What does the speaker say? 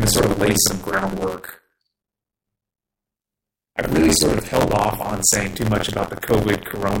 to sort of lay some groundwork. I've really sort of held off on saying too much about the COVID corona